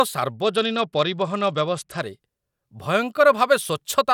ସାର୍ବଜନୀନ ପରିବହନ ବ୍ୟବସ୍ଥାରେ ଭୟଙ୍କର ଭାବେ ସ୍ୱଚ୍ଛତାର